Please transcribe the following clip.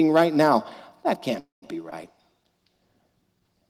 right now, that can't be right.